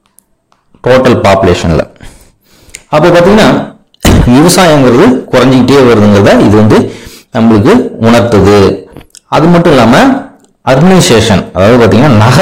total பாப்புலேஷனில் அப்போ பார்த்திங்கன்னா விவசாயங்கிறது குறைஞ்சிக்கிட்டே வருதுங்கிறத இது வந்து நம்மளுக்கு உணர்த்துது அது மட்டும் இல்லாமல் அர்பனைசேஷன் அதாவது பார்த்திங்கன்னா